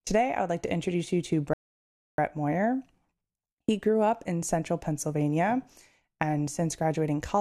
Today, I would like to introduce you to Brett Moyer. He grew up in central Pennsylvania, and since graduating